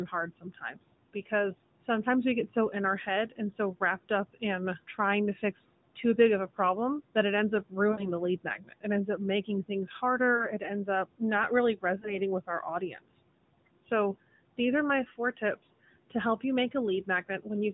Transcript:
hard sometimes because sometimes we get so in our head and so wrapped up in trying to fix too big of a problem that it ends up ruining the lead magnet. It ends up making things harder. It ends up not really resonating with our audience. So, these are my four tips to help you make a lead magnet when you've